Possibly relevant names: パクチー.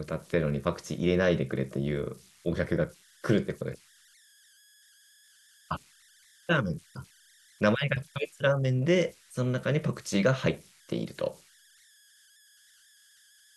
歌ってるのにパクチー入れないでくれっていうお客が来るってことです。あ、ラーメンか。名前がスパイスラーメンで、その中にパクチーが入っていると。